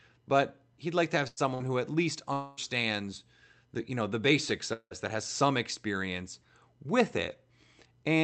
But he'd like to have someone who at least understands the you know the basics of this that has some experience with it.